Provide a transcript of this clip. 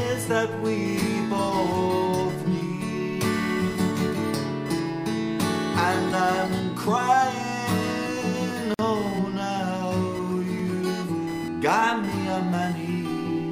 that we both need And I'm crying, oh now you've got me on my knees